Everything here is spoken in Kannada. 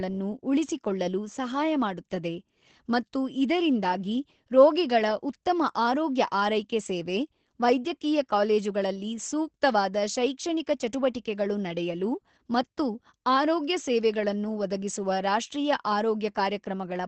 ಉಳಿಸಿಕೊಳ್ಳಲು ಸಹಾಯ ಮಾಡುತ್ತದೆ ಮತ್ತು ಇದರಿಂದಾಗಿ ರೋಗಿಗಳ ಉತ್ತಮ ಆರೋಗ್ಯ ಆರೈಕೆ ಸೇವೆ, ವೈದ್ಯಕೀಯ ಕಾಲೇಜುಗಳಲ್ಲಿ ಸೂಕ್ತವಾದ ಶೈಕ್ಷಣಿಕ ಚಟುವಟಿಕೆಗಳು ನಡೆಯಲು ಮತ್ತು ಆರೋಗ್ಯ ಸೇವೆಗಳನ್ನು ಒದಗಿಸುವ ರಾಷ್ಟ್ರೀಯ ಆರೋಗ್ಯ ಕಾರ್ಯಕ್ರಮಗಳ